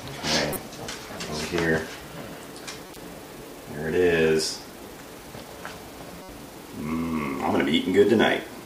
Okay. Over here. There it is. Mmm. I'm going to be eating good tonight.